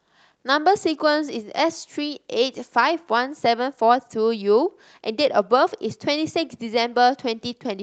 number sequence is S three eight five one seven four two U and date of birth is twenty six December twenty twenty